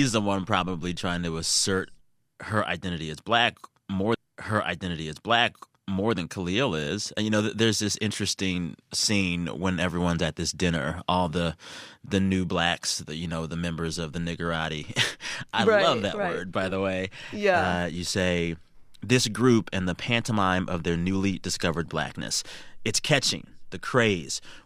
the one probably trying to assert her identity as black more than Khalil is. And, you know, there's this interesting scene when everyone's at this dinner, all the the new blacks, the, you know, the members of the Niggerati. I right, love that right. word, by the way. Yeah. Uh, you say this group and the pantomime of their newly discovered blackness. It's catching the craze.